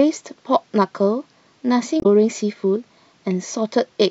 Braised Pork Knuckle Nasi Goreng Seafood and Salted Egg